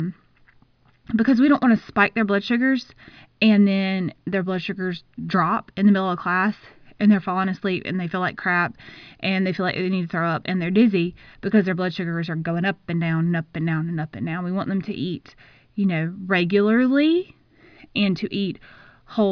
because we don't want to spike their blood sugars and then their blood sugars drop in the middle of class and they're falling asleep and they feel like crap and they feel like they need to throw up and they're dizzy because their blood sugars are going up and down and up and down and up and down. We want them to eat, you know, regularly and to eat